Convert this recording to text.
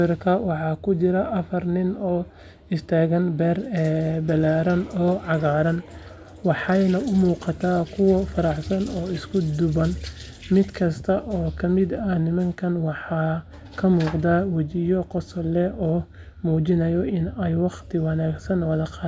ku jira afar nin oo istaaga beer ballaaran oo cagaaran, waxayna u muuqdaan kuwo faraxsan oo isku duuban. Mid kasta oo ka mid ah nimanka waxaa ka muuqda wejiyo qosol leh oo muujinaya in ay wakhti wanaagsan wada